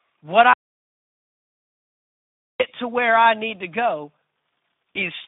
What I've get to where I need to go is